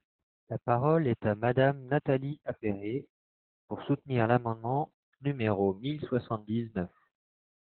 La parole est à Madame Nathalie Appéré, pour soutenir l’amendement numéro mille soixante-dix-neuf.